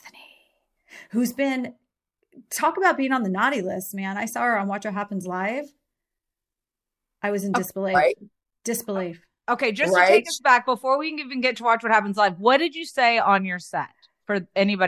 who's been talk about being on the naughty list, man. I saw her on Watch What Happens Live. I was in okay, disbelief. Right? Disbelief. Okay, just right? to take us back before we even get to Watch What Happens Live, what did you say on your set for anybody